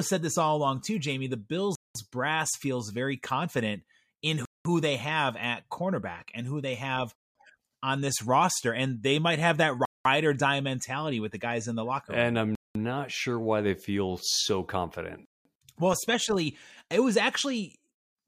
said this all along, too, Jamie. The Bills brass feels very confident in who they have at cornerback and who they have on this roster. And they might have that ride or die mentality with the guys in the locker room. And I'm not sure why they feel so confident. Well, especially, it was actually